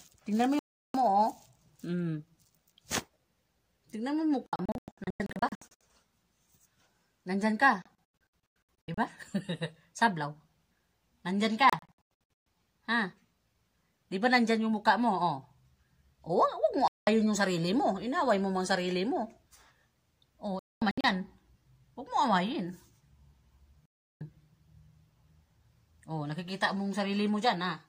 Tingnan mo mo, oh. Mm. Tingnan mo mukha mo. Nandyan ka ba? Nandyan ka. Di ba? Sablaw. Nandyan ka. Ha? Di ba nandyan yung mukha mo, oh. O, oh, huwag mo awayin yung sarili mo. Inaway mo mo ang sarili mo. Oh, ikaw man yan. Huwag mo awayin. Oh, nakikita mong sarili mo dyan, ha?